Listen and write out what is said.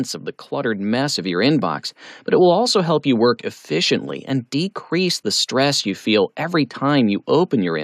of the cluttered mess of your inbox, but it will also help you work efficiently and decrease the stress you feel every time you open your